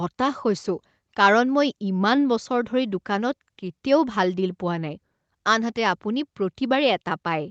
হতাশ হৈছোঁ কাৰণ মই ইমান বছৰ ধৰি দোকানত কেতিয়াও ভাল ডিল পোৱা নাই আনহাতে আপুনি প্ৰতিবাৰেই এটা পায়।